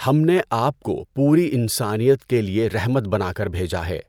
ہم نے آپ کو پوری انسانیت کے لیے رحمت بنا کر بھیجا ہے۔